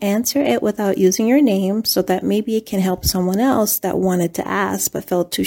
answer it without using your name so that maybe it can help someone else that wanted to ask but felt too